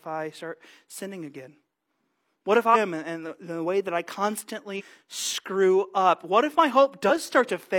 I start sinning again? What if am and the, way that I constantly screw up? What if my hope does start to